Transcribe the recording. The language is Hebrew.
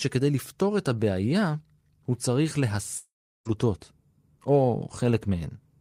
שכדי לפתור את הבעיה, הוא צריך להסיר הבלוטות, או חלק מהן,